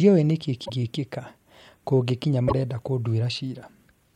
ndioe nikii kĩngĩkĩka kũngĩkinya marenda kũndũĩra cira